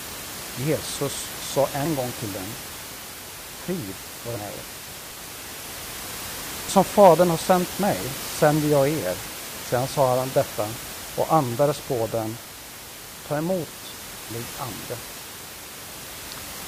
Jesus sa än en gång till dem, frid vare med er. som Fadern har sänt mig sänder jag er. Sen sa han detta och andades på dem. Ta emot helig ande.